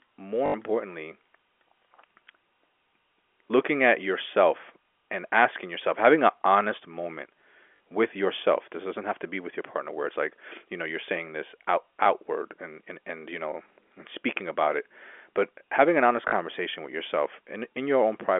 more importantly, looking at yourself and asking yourself, having an honest moment with yourself. This doesn't have to be with your partner where it's like, you know, you're saying this out outward and and, and you know, and speaking about it. But having an honest conversation with yourself in, in your own private